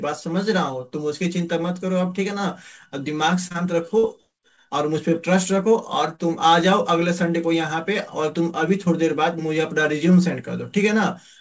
बात समझ रहा हूँ तुम उसकी चिंता मत करो अब ठीक है ना अब दिमाग शांत रखो और मुझ पर ट्रस्ट रखो और तुम आ जाओ अगले संडे को यहाँ पे और तुम अभी थोड़ी देर बाद मुझे अपना रिज्यूम सेंड कर दो ठीक है ना